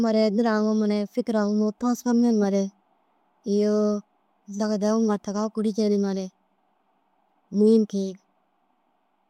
kisimare dina haŋimare fîkir haŋimare tirasformonimare iyoo zaga dagimaŋa ru tagau kuri jenimare muhim kisig.